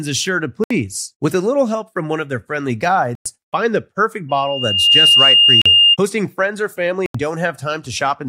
is sure to please. With a little help from one of their friendly guides, Find the perfect bottle that's just right for you. Hosting friends or family and don't have time to shop in